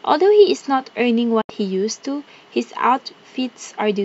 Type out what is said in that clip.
although he is not earning what he used to his outfits are